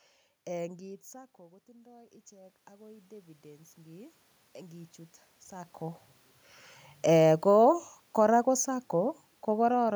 kiit sacco kotindoi ichek akoi dividends ngichut sacco kora ko sacco kokororon